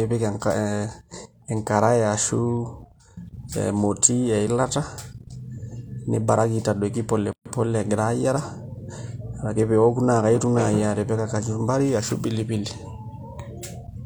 nipik ee enkarai ashu emoti eilata nibaraki aitadoiki pole pole egira aayiara ore ake pee eoku naa akaitumoki ake atipika kachumbari ashu pilipili.